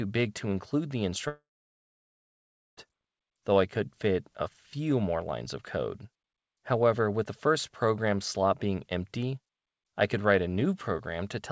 big to include the instruction though I could fit a few more lines of code. However, with the first program slot being empty, I could write a new program to tell